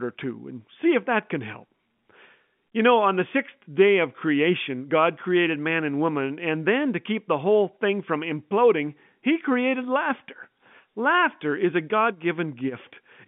or two and see if that can help. You know, on the sixth day of creation, God created man and woman, and then to keep the whole thing from imploding, He created laughter. Laughter is a God given gift.